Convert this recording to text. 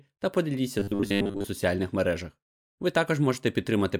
та поділіться з друзями у соціальних мережах. Ви також можете підтримати